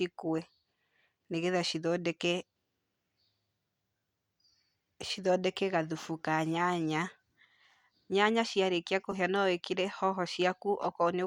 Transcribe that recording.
cikue nĩgetha cithondeke cithondeke gathubu ka nyanya. Nyanya ciarĩkia kũhĩa no wĩkĩre hoho ciaku okorũo nĩ